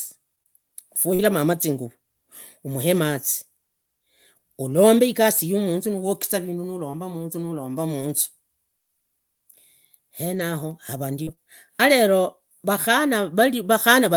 ufuire mama zinguvu, umuhemazi ulombe igasi yumunzu nuwogiza vindu nulomba nulomba munzu henao havanduo. Aleroo vakhana vanuundi vakhana